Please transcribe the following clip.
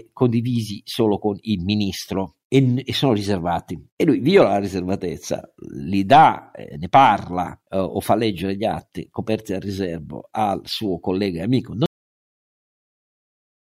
condivisi solo con il ministro e, e, sono riservati. E lui viola la riservatezza, li dà, eh, ne parla eh, o fa leggere gli atti coperti a riservo al suo collega e amico